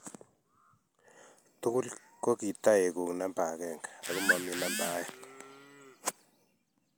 Togul ko kitaekuu namba akenge ako momii namba oeng.